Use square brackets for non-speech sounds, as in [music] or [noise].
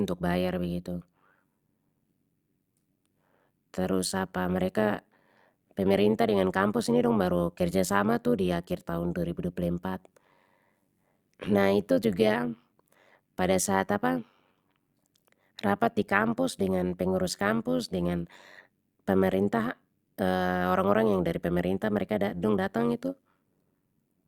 untuk bayar begitu. Terus [hesitation] mereka, pemerintah dengan kampus ini dong baru kerjasama tu di akhir tahun dua ribu dua puluh empat. Nah itu juga, pada saat [hesitation] rapat di kampus dengan pengurus kampus dengan pemerintah [hesitation] orang orang yang dari pemerintah mereka dat-dong datang itu,